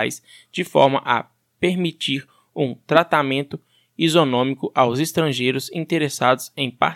de forma a permitir um tratamento isonômico aos estrangeiros interessados em